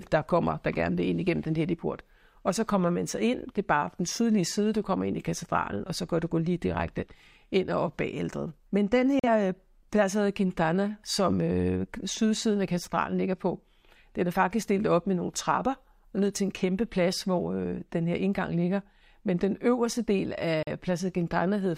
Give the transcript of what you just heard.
der kommer, der gerne vil ind igennem den hellige port. Og så kommer man så ind, det er bare den sydlige side, du kommer ind i katedralen, og så går du gå lige direkte ind og op bag ældret. Men den her øh, Pladser de Quintana, som øh, sydsiden af katedralen ligger på. Den er faktisk delt op med nogle trapper og ned til en kæmpe plads, hvor øh, den her indgang ligger. Men den øverste del af Plaza de Quintana hed